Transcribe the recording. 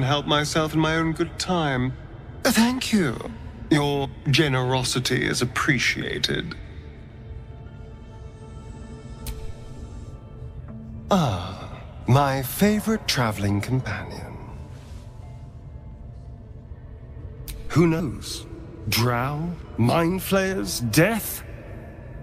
help myself in my own good time. Thank you. Your generosity is appreciated. Ah, my favorite traveling companion. Who knows? Drow? Mind flayers? Death?